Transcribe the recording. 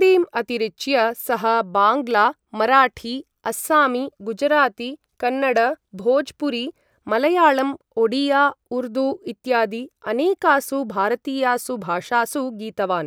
अतिरिच्य, सः बाङ्ग्ला, मराठी, अस्सामी, गुजराती, कन्नड, भोजपुरी, मलयाळम्, ओडिया, उर्दू इत्यादि अनेकासु भारतीयासु भाषासु गीतवान्।